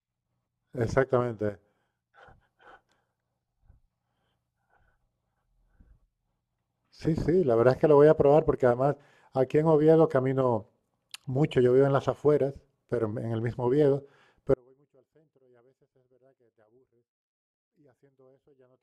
Exactamente. Sí, sí, la verdad es que lo voy a probar porque además aquí en Oviedo camino mucho. Yo vivo en las afueras, pero en en el mismo Oviedo, pero voy mucho al centro y a veces es verdad que te aburres y haciendo eso ya no te